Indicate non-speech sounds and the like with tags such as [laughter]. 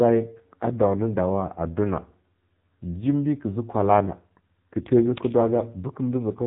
zwai a dau ne dawa a dona, jim be ke zi kwala na, [noise] ka the geh ka dwaga, bekem be zekerwa